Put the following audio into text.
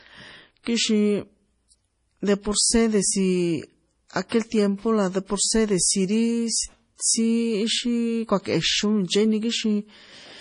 kixin deporsé desi aquel tiempo la deporsé desi riiii, si siiii íxín kjuakꞌexón ìnchéni kixin